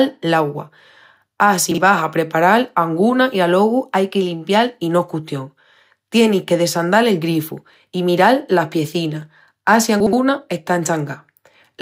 l'augua, a si vas a preparal anguna i alogu ai que limpial i no es custión. Tienis que desandal el grifu i miral las piecinas á si anguna está eschangá.